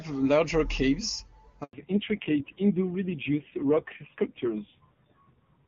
larger caves have intricate Hindu religious rock sculptures.